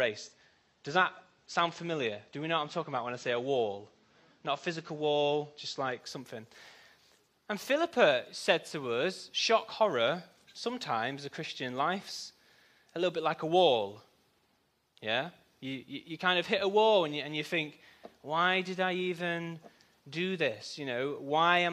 race. Does that sound familiar? Do we know what I'm talking about when I say a wall? Not a physical wall, just like something. And Philippa said to us, shock, horror, sometimes a Christian life's a little bit like a wall. Yeah? You, you, you kind of hit a wall and you, and you think, why did I even do this? You know, why am